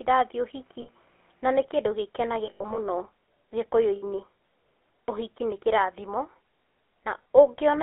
cirathii ũhiki, na nĩ kĩndũ gĩkenagĩrĩrĩrwo mũno gĩkũyũinĩ. Ũhiki nĩ kĩrathimo, na ũngĩona